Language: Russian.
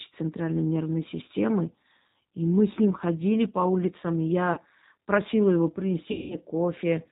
центральной нервной системы. И мы с ним ходили по улицам. И я просила его принести кофе,